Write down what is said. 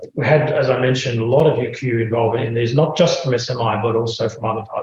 we had, as I mentioned, a lot of UQ involvement in these, not just from SMI, but also from other